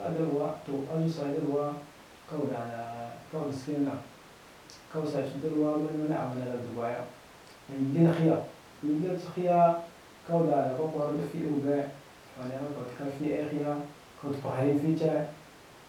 da yure. To za wude schi da lura ka wude an n na dgna ka wude schi mine mine a manhla dugwaya yagal haya, yagal ci haya ka wude dargha kwa kwara da tede wude maniha ka wude da feɗa haya, aa ka wude paharayan fici,